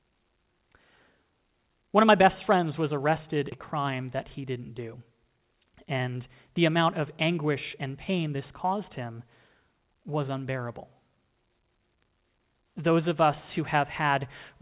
One of my best friends was arrested crime that he didn't do. And the amount of anguish and pain this caused him was unbearable. Those of us who have had